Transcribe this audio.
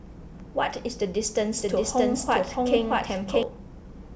what is the distance to Hock Huat Keng Temple